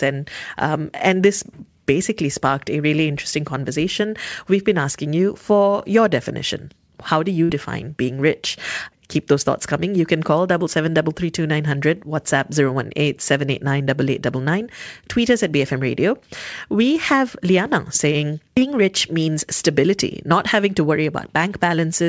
and um, and this basically sparked a really interesting conversation. We've been asking you for your definition. How do you define being rich? keep those thoughts coming. You can call 77332900, WhatsApp 018-789-8899, tweet us at BFM Radio. We have Liana saying, being rich means stability, not having to worry about bank balances,